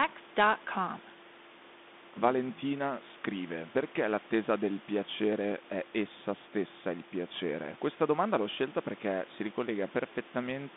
Sax.com. Valentina scrive: Perché l'attesa del piacere è essa stessa il piacere? Questa domanda l'ho scelta perché si ricollega perfettamente